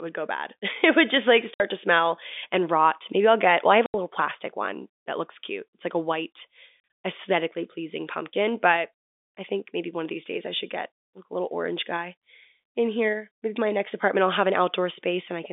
it would go bad. it would just like start to smell and rot. Maybe I'll get, well, I have little plastic one that looks cute. It's like a white, aesthetically pleasing pumpkin, but I think maybe one of these days I should get like a little orange guy in here. Maybe my next apartment, I'll have an outdoor space and I can